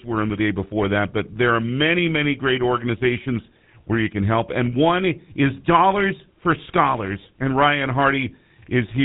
we're on the day before that. But there are many, many great organizations where you can help. And one is Dollars for Scholars. And Ryan Harty is